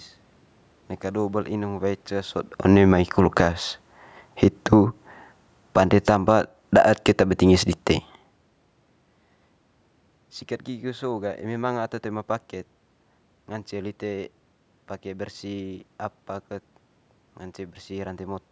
neka do bel inung wae ces sot one mai kulkas hitu pande tamba daat keta beti ngi'is dite. Sikat gigi so'o ga eme manga ata toe ma pake'd ngance lite pake bersi apa ket, ngance bersi rante